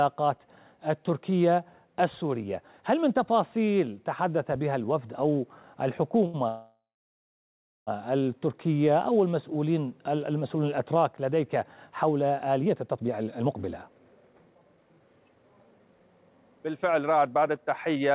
العلاقات التركيه السوريه هل من تفاصيل تحدث بها الوفد او الحكومة التركية أو المسؤولين المسؤولين الأتراك لديك حول آلية التطبيع المقبلة؟ بالفعل رعد بعد التحية